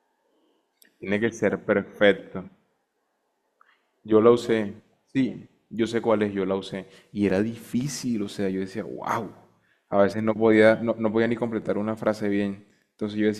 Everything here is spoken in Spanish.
Tiene que ser perfecto. Yo la usé, sí, yo sé cuál es, yo la usé. Y era difícil, o sea, yo decía, wow. A veces no podía, no, no podía ni completar una frase bien. Entonces yo decía,